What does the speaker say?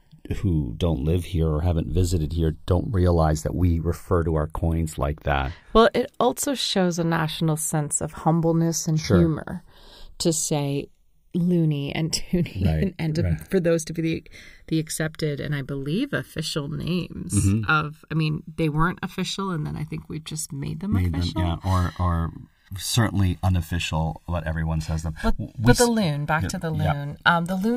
who don't live here or haven't visited here don't realize that we refer to our coins like that. Well, it also shows a national sense of humbleness and sure. humor to say loony and toony right. and, and to, right. for those to be the the accepted and I believe official names mm-hmm. of. I mean, they weren't official, and then I think we just made them made official. Them, yeah, or or certainly unofficial what everyone says them. But, we, but the loon, back yeah, to the loon. Yeah. Um, the loon's